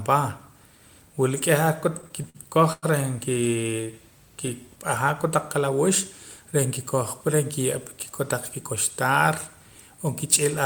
pa wila k'eh ar nkikoj reh kikiip'ajaa kotaq kalawux reh nkikoj pa reh nkiye'pa kotaq kikoxtaar o nkich'il'aa